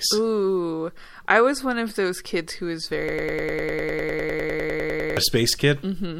Ooh, I was one of those kids who was very um, space kid? Mm-hmm.